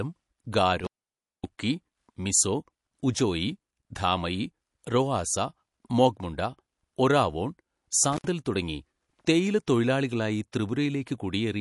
ഗാരോ, കുക്കി, മിസോ, ഉചോയി, ധാമയി, റൊആസ, മോഗ് മുണ്ട, ഒറാവോൺ, സാന്തൽ തുടങ്ങി തേയില തൊഴിലാളികളായി ത്രിപുരയിലേയ്ക്ക് കുടിയേറിയ